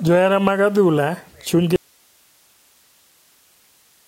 Johera mag adhula chuny gi